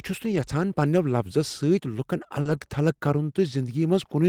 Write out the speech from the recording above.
چھس نہٕ یژھان پنٛنیو لفظو سۭتۍ لکن الگ تھلگ کرن تہٕ زندگی منٛز کُنُے